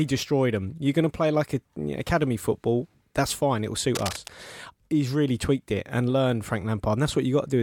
destroyed them. You're going to play like a, academy football that's fine. It will suit us. He's really tweaked it and learned Frank Lampard. And that's what you got to do